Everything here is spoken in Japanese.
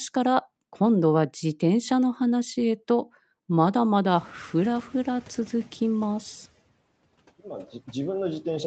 から今度は自転車の話へとまだまだふらふら続きます今自分の自転車